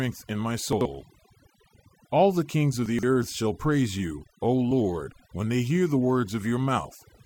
strength in my soul. All the kings of the earth shall praise you, O Lord, when they hear the words of your mouth.